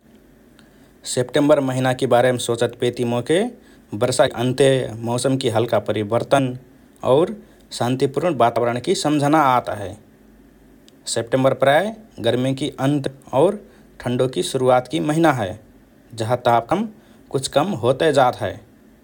सेप्टेम्बर महिनाकि बारेम सोचतपेति मोके वर्षाकि अन्त्य, मौसमकि हल्का परिवर्तन और शान्तिपूर्ण वातावरणकि सम्झना आत हए । सेप्टेम्बर प्रायः गर्मीकि अन्त और ठन्डोकि शुरुवातकि महिना हए, जहाँ तापक्रम कुछ कम होतए जात हए